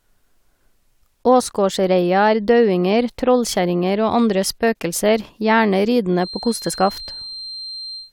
Åsgårdsreia er daudinger, trollkjerringer, og andre spøkelser , gjerne ridende på kosteskaft.